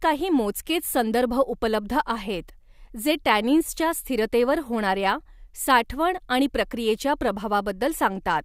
काही मोजकेच संदर्भ उपलब्ध आहेत जे टॅनिन्सच्या स्थिरतेवर होणाऱ्या साठवण आणि प्रक्रियेच्या प्रभावाबद्दल सांगतात.